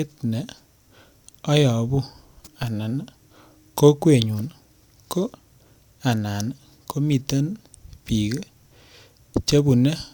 ne oyobu anan kokwenyun ko anan komiten bik kii chebenue